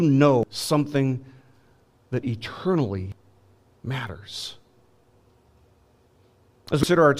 know something that eternally matters. As consider our